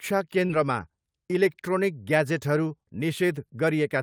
केन्द्रमा इलेक्ट्रोनिक ग्याजेटहरू निषेध गरिएका